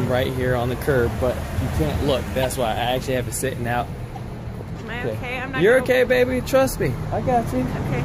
right here on the curb, but you can't look. That's why I actually have it sitting out. Am I okay? I'm not You're okay, baby. Trust me. I got you. Okay.